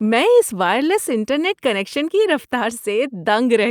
میں اس wireless internet connection کی رفتار سے دنگ رہ